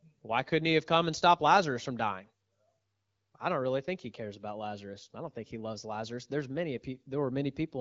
Why couldn't he have come and stopped Lazarus from dying? I don't really think he cares about Lazarus. I don't think he loves Lazarus. There's many there were many people